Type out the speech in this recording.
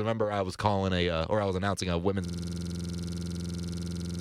remember, I was calling a uh, or I was announcing a women's I